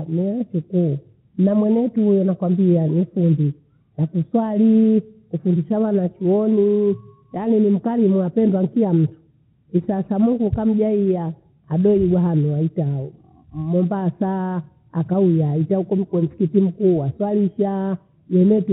noweke koe, namwenetu huyo nakwambia ekiendi yakuswalii. Ukivichwana na chuonii yaani ni karimu apendwa na kila mtu. Sasa mungu kamjaia haberi za hanyu hauta moi, Mombasa, akauya aita uku mkemsikiti mkuu waswaliishaa. Nywelewa